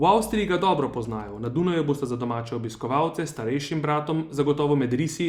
V Avstriji ga dobro poznajo, na Dunaju bosta za domače obiskovalce s starejšim bratom zagotovo med risi